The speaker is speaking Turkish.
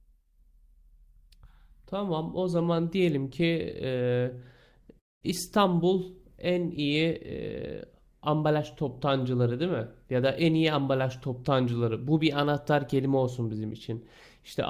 Tamam o zaman diyelim ki e, İstanbul en iyi e, ambalaj toptancıları değil mi? Ya da en iyi ambalaj toptancıları. Bu bir anahtar kelime olsun bizim için. İşte